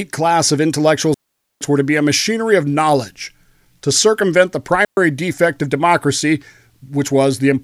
class of intellectuals were to be a machinery of knowledge to circumvent the primary defect of democracy, which was the